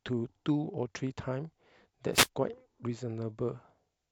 to two or three times that's quite reasonable